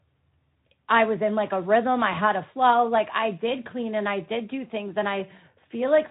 I was in like a rhythm, I had a flow. Like, I did clean and I did do things. And I feel like